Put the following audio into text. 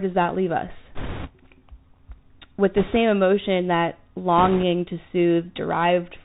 does that leave us? With the same emotion that longing to soothe derived